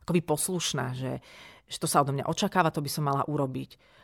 akoby poslušná, že, že to sa odo mňa očakáva, to by som mala urobiť.